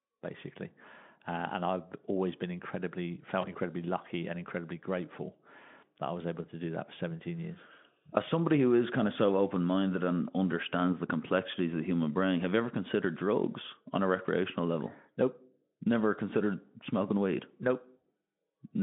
basically. Uh, and I've always been incredibly, felt incredibly lucky and incredibly grateful that I was able to do that for 17 years. As somebody who is kind of so open minded and understands the complexities of the human brain, have you ever considered drugs on a recreational level? Nope. Never considered smoking weed? Nope.